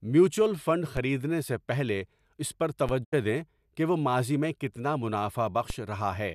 Mutual fund خریدنے سے پہلے اس پر توجہ دیں کہ وہ ماضی میں کتنا منافع بخش رہا ہے۔